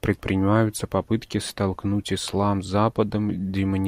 Предпринимаются попытки столкнуть ислам с Западом,